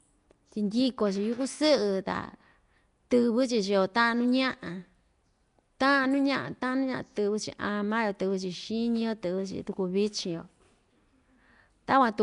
tyi ndyiko‑chi yúku sɨ'ɨ ta tɨvɨ‑chi chii‑yo ta'an nu ña'a ta'a nuu ña'a ta'an nuu ña'a tɨvɨ‑chi ama‑yo tɨvɨ‑chi xiñi‑yo tɨvɨ‑chi tu kuvichin‑yo takuan